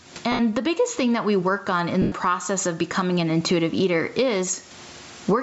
And the biggest thing that we work on in process of becoming an intuitive eater is